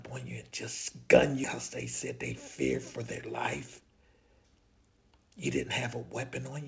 on you and just gun you because they said they fear for their life. You didn't have a weapon on